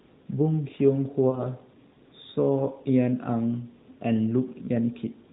Bong Hiong Hwa Saw Ean Ang and Look Yan Kit